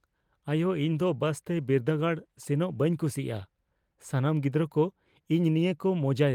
ᱟᱭᱳ, ᱤᱧ ᱫᱚ ᱵᱟᱥ ᱛᱮ ᱵᱤᱨᱫᱟᱹᱜᱟᱲ ᱥᱮᱱᱚᱜ ᱵᱟᱹᱧ ᱠᱩᱥᱤᱭᱟᱜᱼᱟ ᱾ ᱥᱟᱱᱟᱢ ᱜᱤᱫᱽᱨᱟᱹ ᱠᱚ ᱤᱧ ᱱᱤᱭᱟᱹ ᱠᱚ ᱢᱚᱡᱟᱭᱟ